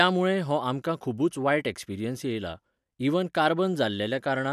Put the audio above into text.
त्यामुळे हो आमकां खुबूच वायट ऍक्सपिरियन्स येयला, इव्हन कार्बन जाल्लेल्या कारणान